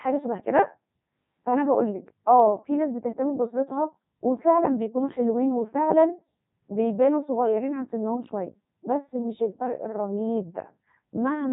حاجه شبه كده فانا بقول لك اه في ناس بتهتم باسرتها وفعلا بيكونوا حلوين وفعلا بيبانوا صغيرين عن سنهم شويه بس مش الفرق الرهيب ده مهما